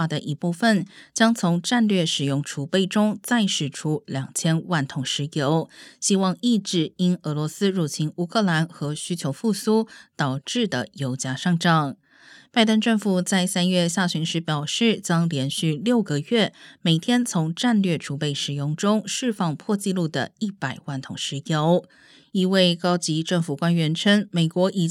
的一部分，将从战略使用储备中再使出两千万桶石油，希望抑制因俄罗斯入侵乌克兰和需求复苏导致的油价上涨。拜登政府在三月下旬时表示，将连续六个月每天从战略储备使用中释放破纪录的一百万桶石油。一位高级政府官员称，美国已